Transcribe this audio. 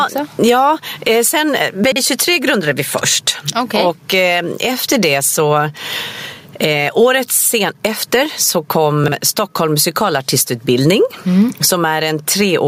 det också? Ja, eh, sen eh, Base 23 grundade vi först. Okay. Och eh, efter det så Eh, året sen efter så kom Stockholm musikalartistutbildning mm. som är en treårig